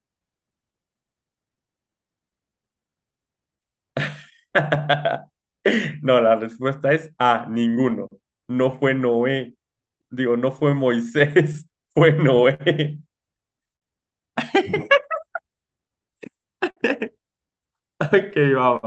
No, la respuesta es A, ninguno. No fue Noé. Digo, no fue Moisés, fue Noé. Ok, baba.